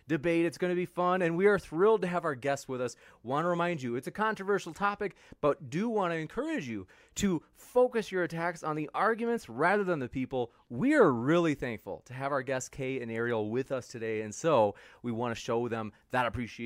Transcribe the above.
debate. It's going to be fun, and we are thrilled to have our guests with us. Want to remind you, it's a controversial topic, but do want to encourage you to focus your attacks on the arguments rather than the people. We are really thankful to have our guests, Kay and Ariel, with us today, and so we want to show them that appreciation.